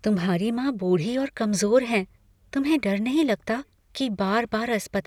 तुम्हारी माँ बूढ़ी और कमज़ोर हैं, तुम्हें डर नहीं लगता कि बार बार अस्पताल